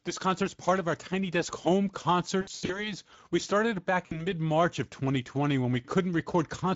This concert's part of our Tiny Desk Home Concert series. We started it back mid March of 2020 when we couldn't record concerts